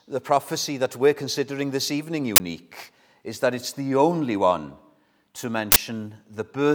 the prophecy that we're considering this evening unique is that it's the only one to mention the